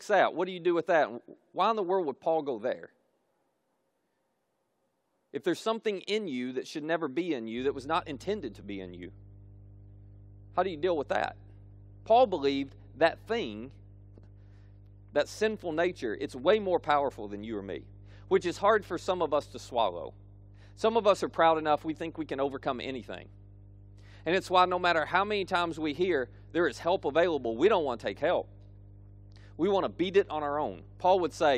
that? What do you do with that? Why in the world would Paul go there? If there's something in you that should never be in you, that was not intended to be in you, how do you deal with that? Paul believed that thing, that sinful nature, it's way more powerful than you or me, which is hard for some of us to swallow. Some of us are proud enough we think we can overcome anything. And it's why no matter how many times we hear there is help available, we don't want to take help. We want to beat it on our own. Paul would say,